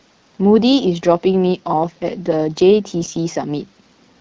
Moody is dropping me off at the J T C Summit